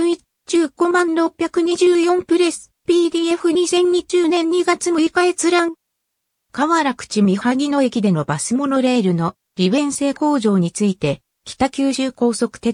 2017-04-11-15万624プレス PDF2020 年2月6日閲覧河原口三萩野駅でのバスモノレールの利便性向上について、北九州高速鉄